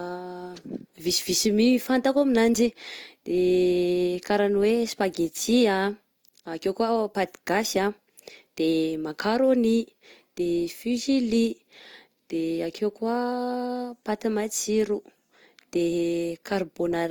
visivisy mi fantako aminanjy. < kara ny hoe spaghetti, ake koa paty gasy de macaroni, de fusilli de ake koa paty matsiro, karbônara,